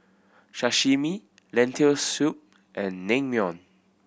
Sashimi Lentil Soup and Naengmyeon